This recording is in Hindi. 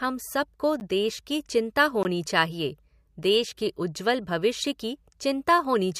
हम सबको देश की चिंता होनी चाहिए, देश के उज्ज्वल भविष्य की चिंता होनी